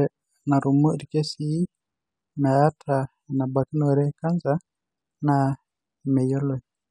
enarumu irkesii meeta enebaikinore cancer naa imeyioloi.